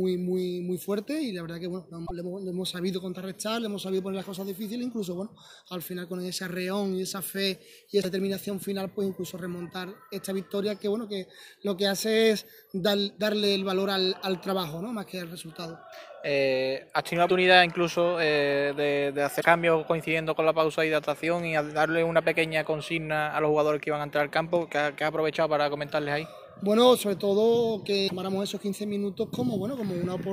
muy, muy, fuerte y la verdad que bueno, le, hemos, sabido contrarrestar, le hemos sabido poner las cosas difíciles, incluso al final con ese arreón y esa fe y esa determinación final, pues incluso remontar esta victoria que bueno, que lo que hace es darle el valor al, trabajo, más que al resultado. Eh, has tenido la oportunidad incluso eh, de, hacer cambios coincidiendo con la pausa de hidratación y darle una pequeña consigna a los jugadores que iban a entrar al campo, que, has aprovechado para comentarles ahí. Bueno, sobre todo que tomáramos esos 15 minutos como bueno, como una